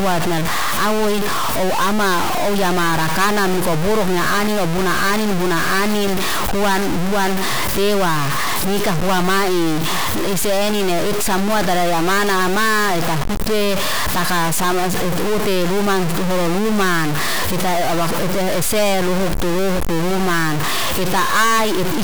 fuat nel, awoy ow ama oyama rakana nika borok ni anin no buna anin. Buna anin huan huan tewa, nika huamai. Lisenine it smua tara tamana ama, eta futu e, taka sama ute luman to holo luman. Ita ese luhuk tu luhuk tu luman. Ita ai